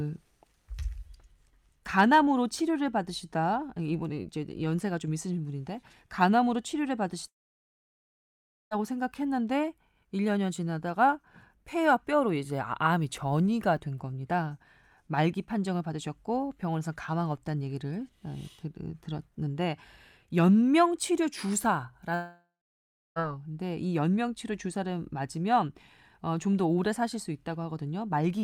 간암으로 치료를 받으시다 이분은 이제 연세가 좀 있으신 분인데 간암으로 치료를 받으시다 생각했는데 1년여 지나다가 폐와 뼈로 이제 아, 암이 전이가 된 겁니다. 말기 판정을 받으셨고 병원에서 가망 없다는 얘기를 예, 들었는데 연명치료 주사라는 됐대요 근데 이 연명치료 주사를 맞으면 어, 좀 더 오래 사실 수 있다고 하거든요. 말기임에도